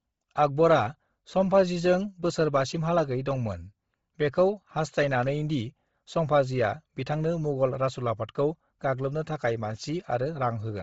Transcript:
"आकबरआ संभाजीजों बोसोरबासिमहालागै दंमोन, बेखौ हास्थायनानैदि संभाजीआ बिथांनो मुगल राजउलाफातखौ गाग्लोबनो थाखाय मानसि आरो रां होगोन।"